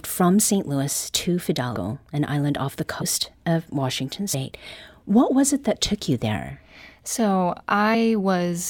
from St. Louis to Fidalgo, an island off the coast of Washington state. What was it that took you there? So I was